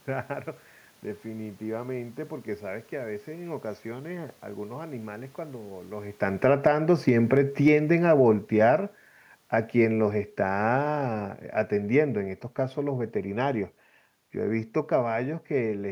raro, definitivamente, porque sabes que a veces en ocasiones algunos animales cuando los están tratando siempre tienden a voltear a quien los está atendiendo, en estos casos los veterinarios. Yo he visto caballos que les